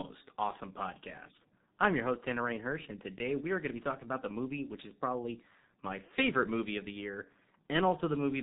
Almost Awesome Podcast. I'm your host Tanner Rain Hirsch, and today we are going to be talking about the movie which is probably my favorite movie of the year, and also the movie